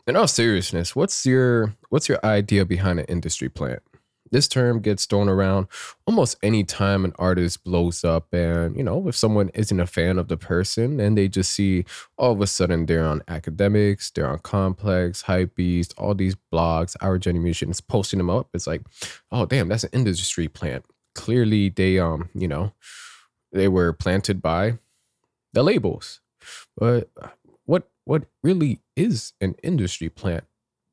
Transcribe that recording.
in all seriousness, what's your what's your idea behind an industry plant? This term gets thrown around almost any time an artist blows up and, you know, if someone isn't a fan of the person and they just see all of a sudden they're on Akademiks, they're on complex, hypebeast, all these blogs, our generation is posting them up. It's like, oh damn, that's an industry plant. Clearly they um, you know, they were planted by the labels. But what what really is an industry plant